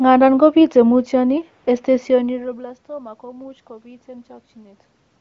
Ng'andan ko biite mutyoon, esthesioneuroblastoma komuch ko biit eng' chokchineet.